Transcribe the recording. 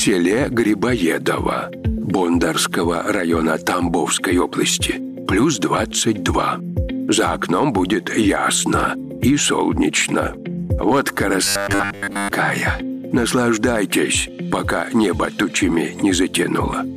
селе Грибоедово Бондарского района Тамбовской области плюс 22. За окном будет ясно, и солнечно. Вот красота-то какая! Наслаждайтесь, пока небо тучами не затянуло.